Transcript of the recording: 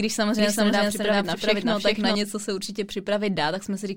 když samozřejmě se nedá připravit na všechno, tak na něco se určitě připravit dá, tak jsme si